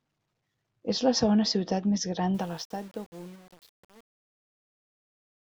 És la segona ciutat més gran de l'estat d'Ogun després d'Abeokuta.